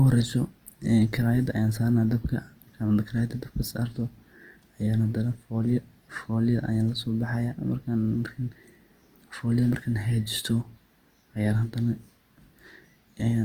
horeysoh karayada Aya saranaya dhabaka, marka dhabkas sartoh Aya handanah hoyla kasobaxaya foolya marka hakajiistoh, Ayan